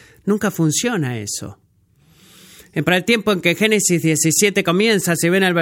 Nunca funciona eso. Eh, para el tiempo en que Génesis 17 comienza, si ven el